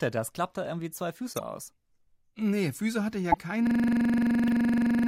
er das? Klappt er irgendwie zwei Füße aus? Nee, Füße hat er ja keine,